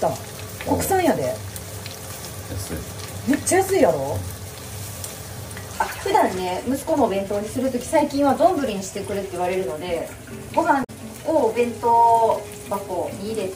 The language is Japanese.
た国産やで安いめっちゃ安いやろ普段ね息子のお弁当にする時最近は丼にしてくれって言われるのでご飯をお弁当箱に入れ